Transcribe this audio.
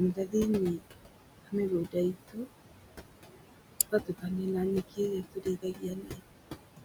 thĩ-inĩ wa mĩgũnda itũ. Tũgatukania na nyeki irĩa tũrĩithagia na yo.